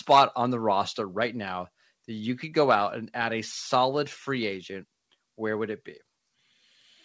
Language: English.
spot on the roster right now that you could go out and add a solid free agent, where would it be?